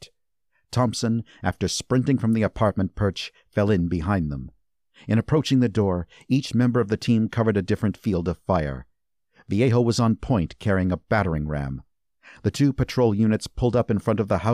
Thompson, after sprinting from the apartment perch, fell in behind them. In approaching the door, each member of the team covered a different field of fire. Viejo was on point carrying a battering ram. The two patrol units pulled up in front of the